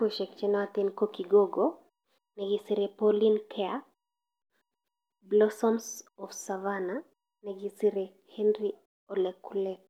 Kitabusiek che nootin ko Kigogo, ne kisire Pauline Kea, Blossoms of Savannah, nekisire Hentry Ole Kulet.